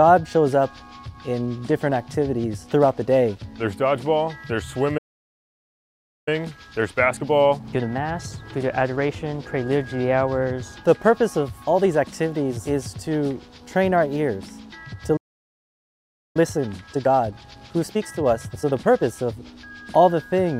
God shows up in different activities throughout the day. There's dodgeball, there's swimming, there's basketball. Go to mass, go to adoration, pray liturgy hours. The purpose of all these activities is to train our ears to listen to God who speaks to us. So, the purpose of all the things